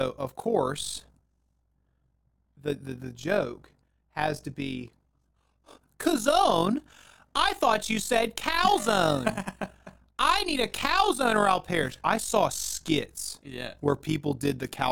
of course, the, the the joke has to be kazon. I thought you said calzone. I need a calzone or I'll perish. I saw skits yeah. where people did the calzone